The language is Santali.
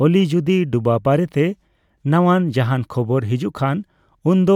ᱚᱞᱤ ᱡᱩᱫᱤ ᱰᱩᱵᱟᱹ ᱵᱟᱨᱮᱟᱴᱮ ᱱᱟᱣᱟᱱ ᱡᱟᱦᱟᱱ ᱠᱷᱚᱵᱚᱨ ᱦᱮᱡᱮᱜ ᱠᱷᱟᱱ ᱩᱱᱫᱚ